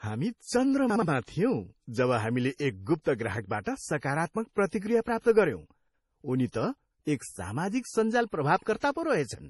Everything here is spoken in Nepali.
हामी चन्द्रमामा थियौँ जब हामीले एक गुप्त ग्राहकबाट सकारात्मक प्रतिक्रिया प्राप्त गऱ्यौँ । उनी त एक सामाजिक सञ्जाल प्रभावकर्ता पो रहेछन्।